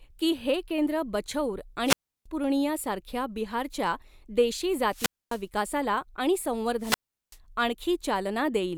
की, हे केंद्र बछौर पूर्णिया सारख्या बिहारच्या देशी विकासाला आणि संवर्धनाला आणखी चालना देईल.